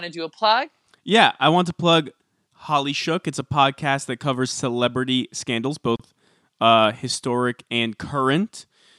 to do a plug? Yeah, I want to plug Holly Shook. It's a podcast that covers celebrity scandals, both uh, historic and current.